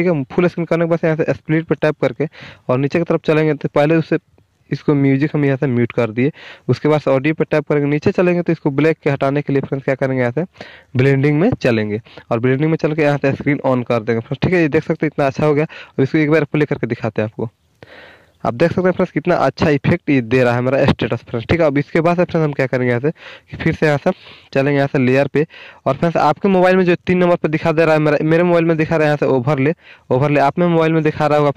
ठीक है full screen करने के बाद यहाँ से स्प्लिट पर टैप करके और नीचे की तरफ चलेंगे तो पहले उसे इसको म्यूजिक हम यहाँ से म्यूट कर दिए उसके बाद ऑडियो पर टैप करेंगे नीचे चलेंगे तो इसको ब्लैक के हटाने के लिए फ्रेंड्स क्या करेंगे यहाँ से ब्लेंडिंग में चलेंगे और ब्लेंडिंग में चल के यहाँ से स्क्रीन ऑन कर देंगे फ्रेंड्स ठीक है ये देख सकते हैं इतना अच्छा हो गया और इसको एक बार प्ले करके दिखाते हैं आपको आप देख सकते हैं फ्रेंड्स कितना अच्छा इफेक्ट ये दे रहा है मेरा स्टेटस फ्रेंड्स ठीक है अब इसके बाद फ्रेंड्स हम क्या करेंगे यहाँ से कि फिर से यहाँ से चलेंगे यहाँ से लेयर पे और फ्रेंड्स आपके मोबाइल में जो तीन नंबर पर दिखा दे रहा है मेरा मेरे मोबाइल में दिखा रहा है यहाँ से ओवरले ओवरले ले आपने मोबाइल में दिखा रहा होगा